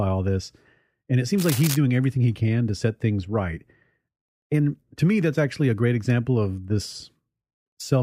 by all this. And it seems like he's doing everything he can to set things right. And to me, that's actually a great example of this self